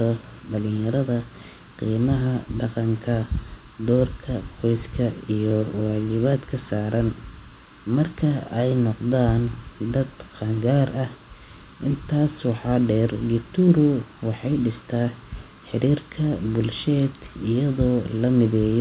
dhalinyarada qiimaha dhaqanka, doorka qoyska iyo waajibaadka saaran marka ay noqdaan dad qaangaar ah. Intaas waxaa dheer, Gituru waxay dhistaa xiriirka bulsheed iyadoo la mideeyo